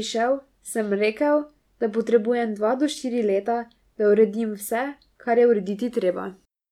prišel, sem rekel, da potrebujem dva do štiri leta, da uredim vse, kar je urediti treba.